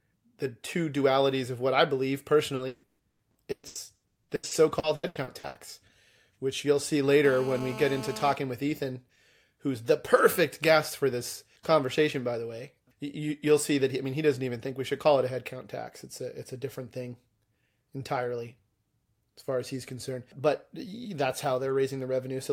the two dualities of what I believe personally, it's this so called headcount tax, which you'll see later when we get into talking with Ethan, who's the perfect guest for this conversation, by the way. You, will see that, he, I mean, he doesn't even think we should call it a headcount tax. It's a, it's a different thing entirely as far as he's concerned. But that's how they're raising the revenue. So